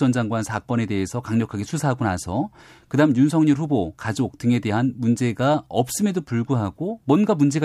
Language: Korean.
전 장관 사건에 대해서 강력하게 수사하고 나서 그다음 윤석열 후보 가족 등에 대한 문제가 없음에도 불구하고 뭔가 문제가